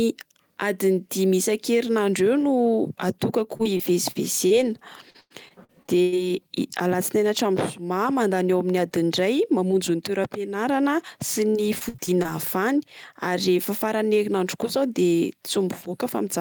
adiny dimy isak'erinadro eo no atokako ivezivezena. De alatsinainy hatramin'ny zoma aho mandany eo amin'ny adiny iray, mamonjy ny toeram-pianarana sy ny fodiana avy any. Ary rehefa faran'ny erinandro kosa aho de tsy mivôka fa